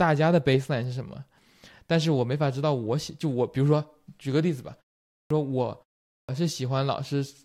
大家的 baseline 是什么？但是我没法知道我写就我，比如说举个例子吧，比说我是喜欢老师